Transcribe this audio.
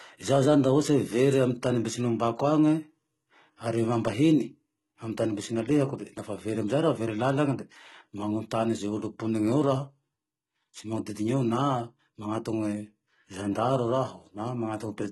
Zaho zane laha hoe very ame tane ze mbo tsy nombako ane, ary io raha mbahiny amy tane mbo tsy nalehako nafa very ame zay raha, very lalane le manontany ize olo ponine eo aho sy manondidin'eo na manantone zandaro raho, na manato